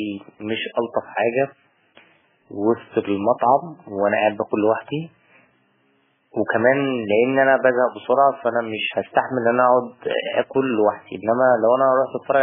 مش ألطف حاجة وسط المطعم وأنا قاعد باكل لوحدي وكمان لأن أنا بزهق بسرعة فا أنا مش هستحمل إن أنا أقعد أكل لوحدي إنما أنا لو روحت أتفرج